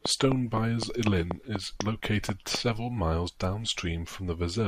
Stonebyres Linn is located several miles downstream from the reserve